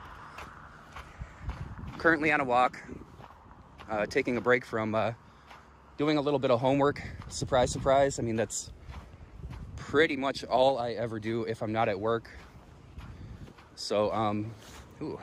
currently on a walk, uh, taking a break from uh, doing a little bit of homework. Surprise, surprise. I mean, that's pretty much all I ever do if I'm not at work. So, um, ooh,